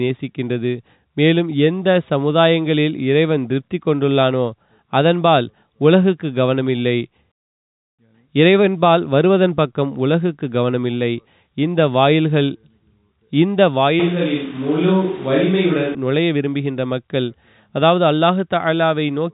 நேசிக்கின்றது மேலும் எந்த சமுதாயங்களில் இறைவன் திருப்தி கொண்டுள்ளானோ அதன்பால் உலகுக்கு கவனமில்லை இறைவன்பால் வருவதன் பக்கம் உலகுக்கு கவனமில்லை இந்த வாயில்கள் இந்த வாயில்களில் முழு வலிமையுடன் நுழைய விரும்புகின்ற மக்கள் அதாவது அல்லாஹு தாலாவை நோக்கி